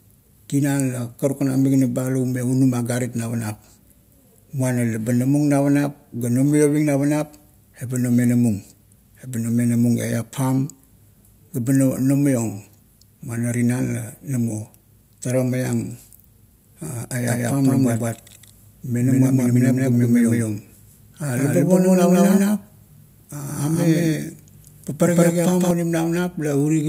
Tinan, la karukan a migana ba la ume unum agarit navanap. Muana, laba namung navanap, ga nomioving navanap, eba nomenamung, eba nomenamung eap pam, gaba nomaiong, muana tinan la namo, tara maiang eap pam la buat menamuam inamaniap ga me maiom. Leba ponang navanap, ame paparapiap pam onim navanap la uri